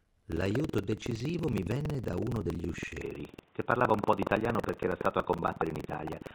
L'aiuto decisivo mi venne da uno degli uscieri, che parlava un po' di italiano perché era stato a combattere in Italia,